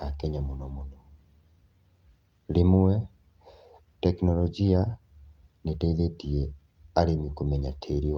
a Kenya mũno mũno, rĩmwe tekinoronjia nĩ ĩteithĩtie arĩmi kũmenya tĩri